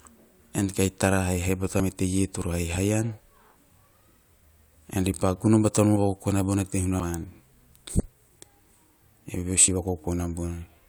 ean kahi tara haihai batonom e tere toro haihai an ean re pa gono batonom vakokona bona te hunavan. Eve o si vokokona bona.